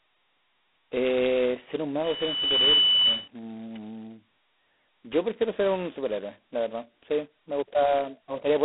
Eh, ser un mago, ser un superhéroe. Mm. Yo prefiero ser un superhéroe, la verdad. Sí, me gusta, me gustaría